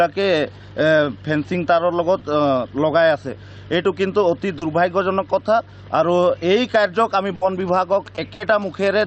তেওঁবিলাকে ফেঞ্চিং তাঁৰৰ লগত লগাই আছে এইটো কিন্তু অতি দুৰ্ভাগ্যজনক কথা আৰু এই কাৰ্যক আমি বন বিভাগক একেটা মুখেৰে